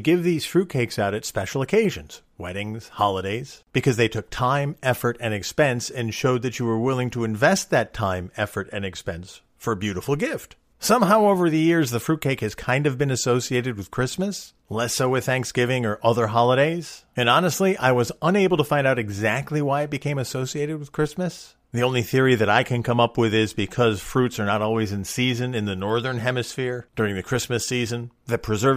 give these fruitcakes out at special occasions, weddings, holidays, because they took time, effort, and expense and showed that you were willing to invest that time, effort, and expense for a beautiful gift. Somehow, over the years, the fruitcake has kind of been associated with Christmas, less so with Thanksgiving or other holidays. And honestly, I was unable to find out exactly why it became associated with Christmas. The only theory that I can come up with is because fruits are not always in season in the northern hemisphere during the Christmas season, that preserving